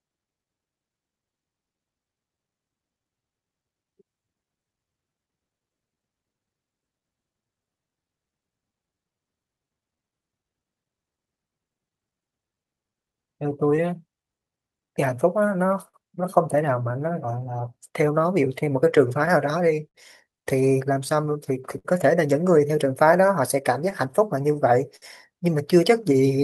theo tôi á thì hạnh phúc á, nó nó không thể nào mà nó gọi là theo nó ví dụ theo một cái trường phái nào đó đi thì làm sao mà- thì, thì có thể là những người theo trường phái đó họ sẽ cảm giác hạnh phúc là như vậy nhưng mà chưa chắc gì